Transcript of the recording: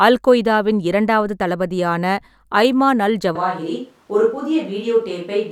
அல்-கொய்தாவின் இரண்டாவது தளபதியான Ayman al Zawahiri ஒரு புதிய வீடியோ டேப்பை